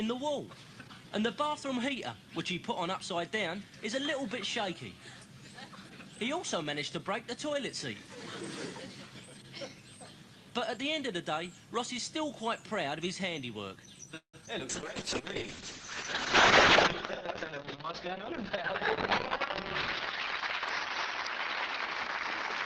the wall. And the bathroom heater, which he put on upside down, is a little bit shaky. He also managed to break the toilet seat. But at the end of the day, Ross is still quite proud of his handiwork. It looks great to me. I don't know what the wife's going on about.